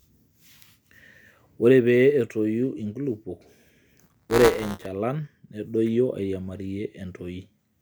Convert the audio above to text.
ore pee etoyu inkulupuok, ore enchalan nedoyio airiamariyie entoyiei